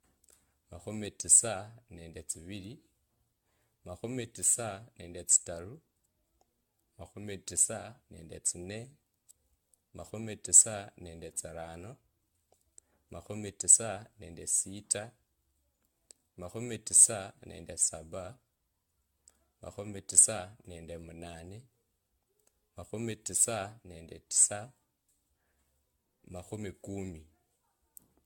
Makhumi tisa nende tsivili makhumi tisa nende nende makhumi tisa nende tsitaru makhumi tisa nende tisa makhumi tisa nende tsine makhumi tisa nende tsirano makhumi tisa nende sita makhumi tisa nende saba makhumi tisa nende munane makhumi tisa nende tisa makhumi kumi.